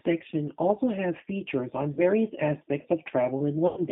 section also has features on various aspects of travel in London.